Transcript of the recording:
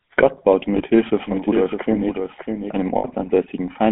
Scott baute mit Hilfe von Rudolph Koenig, einem ortsansässigen